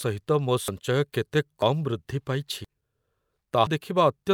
ସହିତ ମୋ ସଞ୍ଚୟ କେତେ କମ୍ ବୃଦ୍ଧି ପାଇଛି, ତାହା ଦେଖିବା